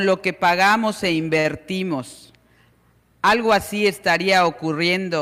lo que pagamos e invertimos. Algo así estaría ocurriendo